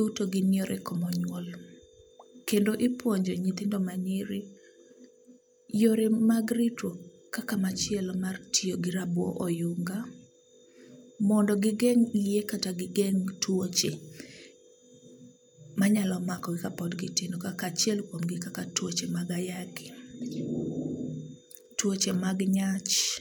duto gin yore komo nyuol kendo ipuonjo nyithindo manyiri yore mag ritruok kaka machielo mar tiyo gi rabo oyunga, mondo gigeng' iye kata gigeng' tuoche manyalo makogi kapod gitindo kaka achiel kuom gi kaka tuoche mag ayaki, tuoche mag nyach,